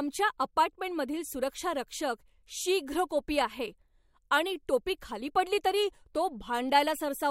आमच्या अपार्टमेंटमधील सुरक्षारक्षक शीघ्रकोपी आहे आणि टोपी खाली पडली तरी तो भांडायला